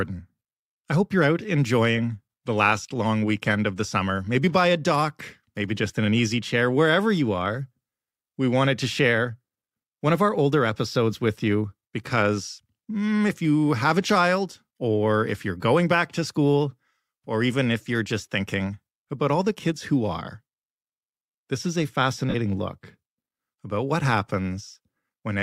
Jordan. I hope you're out enjoying the last long weekend of the summer, maybe by a dock, maybe just in an easy chair, wherever you are. We wanted to share one of our older episodes with you because mm, if you have a child, or if you're going back to school, or even if you're just thinking about all the kids who are, this is a fascinating look about what happens when